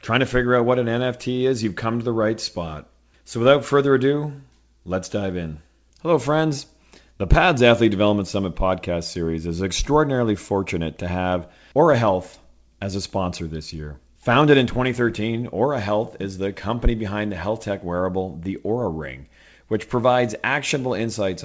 trying to figure out what an NFT is, you've come to the right spot. So without further ado, let's dive in. Hello friends. The PADS Athlete Development Summit podcast series is extraordinarily fortunate to have Oura Health as a sponsor this year. Founded in 2013, Oura Health is the company behind the health tech wearable, the Oura Ring which provides actionable insights